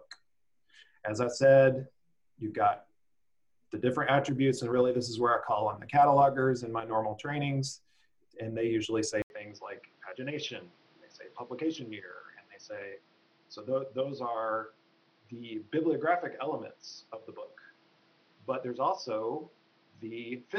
As I said, you've got the different attributes, and really this is where I call on the catalogers in my normal trainings and they usually say things like pagination, they say publication year, and they say, so th those are the bibliographic elements of the book. But there's also the